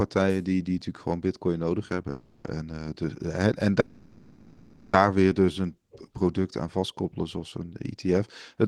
partijen die, die natuurlijk gewoon bitcoin nodig hebben. En, eh, dus, en, daar weer dus een product aan vastkoppelen, zoals een ETF.